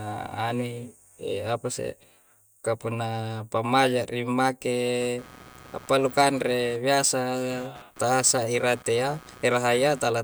anui, apasse? Ka punna pammaja rimmake appallu kanre biasa tasa'i rateang, e rahayya, tala